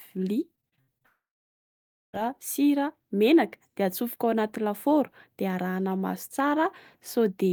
vilia. sira menaka de atsofoka ao anaty lafôro de arahana maso tsara sao dia